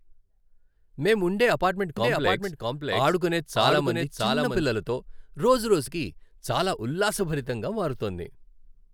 మేముండే apartment complex ఆడుకునే చాలా మంది చిన్న పిల్లలతో రోజురోజుకు చాలా ఉల్లాసభరితంగా మారుతోంది.